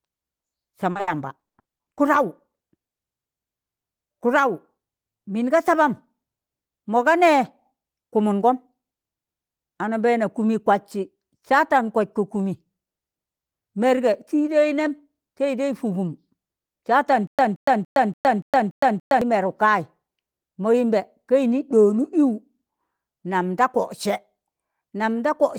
sama yamba, kuụdaụ, kụudaụ min ga sabam mọ ga nẹ kụmụn gọm, anambẹẹna kụmi kwadsi, satan kwadkọ kụmi mẹrgẹ ki idẹi nẹm, sa'idẹi pụgụm satan mẹrụk kai, mọ yimbẹ ka yini ɗọọni iwụ nam da kọ'sẹ namda kọd